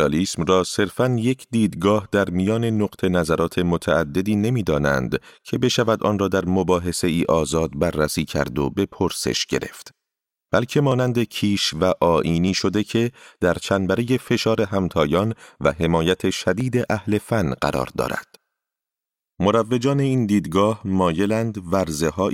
را صرفاً یک دیدگاه در میان نقط نظرات متعددی دانند که بشود آن را در مباحثه ای آزاد بررسی کرد و به پرسش گرفت. بلکه مانند کیش و آینی شده که در چنبره فشار همتایان و حمایت شدید اهل فن قرار دارد. مروجان این دیدگاه مایلند ورزه